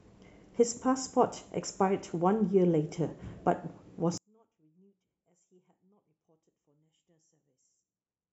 his passport expired one year later but were was not renewed as he had not reported for National Service